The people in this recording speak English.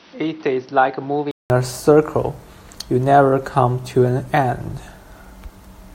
It is like moving in a circle - you never come to an end.